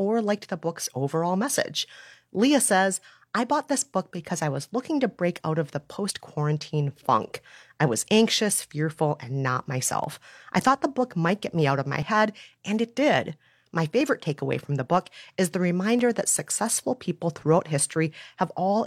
or liked the book's overall message. Leah says, I bought this book because I was looking to break out of the post quarantine funk. I was anxious, fearful, and not myself. I thought the book might get me out of my head, and it did. My favorite takeaway from the book is the reminder that successful people throughout history have all